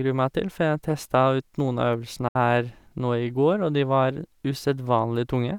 gruer meg til, for jeg testa ut noen av øvelsene her nå i går, og de var usedvanlig tunge.